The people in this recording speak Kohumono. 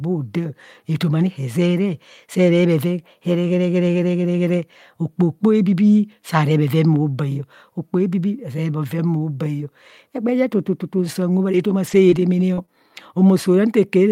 se rep bheven here here here here okpho kpoho hebibii saa rep bheven bho baa ọ okpoho hebibii arep bheven bho baae ọ. egbee tututu nsaa hobharaa etoma sạạ dạmạnạ o. Moo soo raa nta ke